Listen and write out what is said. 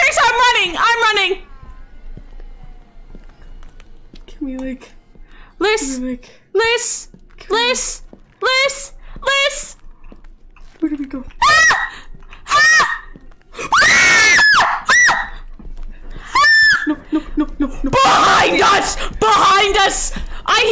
I'm running. I'm running. Can we like? Liz. Can we, like... Liz. Liz. Liz. Where do we go? no, no, no, no, no. Behind us! Behind us! I